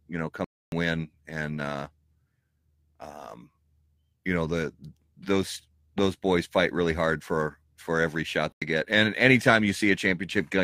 you know, come win. And, uh, um, you know, the, those, those boys fight really hard for, for every shot they get. And anytime you see a championship